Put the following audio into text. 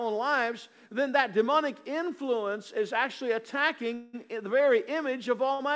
own lives, then that demonic influence is actually attacking the very image of Almighty